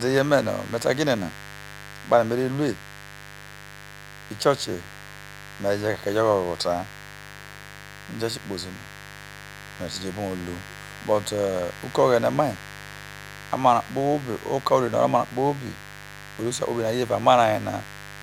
edeye menor me ta gine na epano me re mei ichoche me re jo ghogho tao me te no ichoche me re jo ghogho tao mete no ichoche kpozi no mejete jo obo uwouru but uko hene mai amara koobi oka uree amara kpobi ore se aloho kpobi no aye evao amara naio